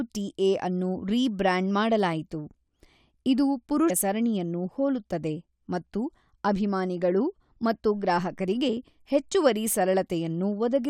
WTA. ಅನ್ನು rebrand ಮಾಡಲಾಯಿತು, ಇದು ಪುರುಷರ ಸರಣಿಯನ್ನು ಹೋಲುತ್ತದೆ ಮತ್ತು ಅಭಿಮಾನಿಗಳು ಮತ್ತು ಗ್ರಾಹಕರಿಗೆ ಹೆಚ್ಚುವರಿ ಸರಳತೆಯನ್ನು